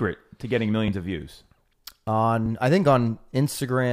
to getting millions of views? on I think on Instagram